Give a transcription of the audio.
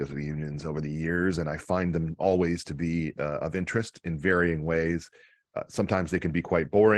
of the Unions over the years, and I find them always to be uh, of interest in varying ways. Uh, sometimes they can be quite boring,